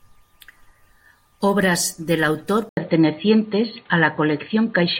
Obras del autor pertenecientes a la Colección